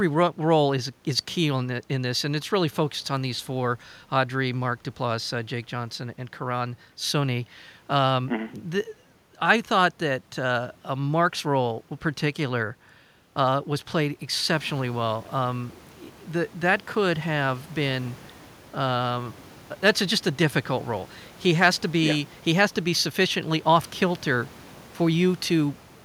ro- role is is key on the, in this, and it's really focused on these four: Audrey, Mark Duplass, uh, Jake Johnson, and Karan Soni. Um, mm-hmm. the, I thought that uh, Mark's role, in particular, uh, was played exceptionally well. Um, the, that could have been. Um, that's a, just a difficult role. He has to be yeah. he has to be sufficiently off kilter for you to